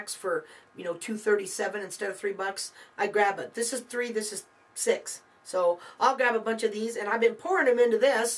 for, you know, two thirty-seven instead of 3 bucks, I grab it. This is 3, this is 6. So I'll grab a bunch of these and I've been pouring them into this